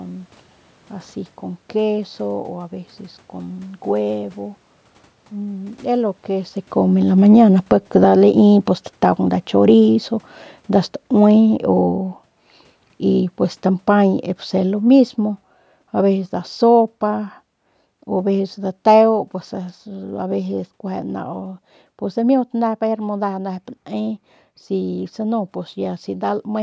con asi con queso a veces con huevo es lo que se come en la mañana pik nda la i pus stataung nda chorizo nda staui o y pus stampay pus es lo mismo, a veces nda sopa o a veces dateu pus asi o a veces kueje naau pus damiut nep a ver nep ne'si sanu pus si ya nda lame